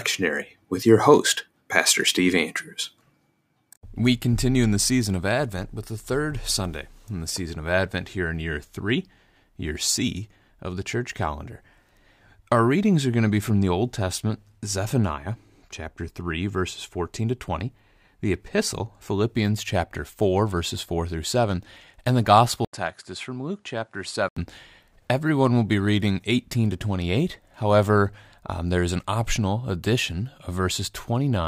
Lectionary with your host, Pastor Steve Andrews. We continue in the season of Advent with the third Sunday in the season of Advent here in year three, year C of the church calendar. Our readings are going to be from the Old Testament, Zephaniah chapter 3, verses 14 to 20, the Epistle, Philippians chapter 4, verses 4 through 7, and the Gospel text is from Luke chapter 7. Everyone will be reading 18 to 28 However, um, there is an optional addition of verses 29